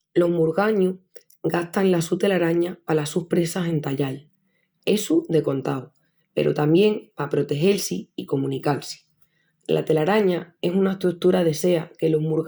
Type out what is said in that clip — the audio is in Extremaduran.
Los murgañus gastan la su tararaña palas sus presas entallal, essu de contau, peru tamién pa protegel-si i comunical-si. La tararaña es una estrutura de sea que los